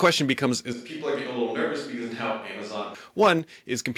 question becomes is people are getting a little nervous because now Amazon one is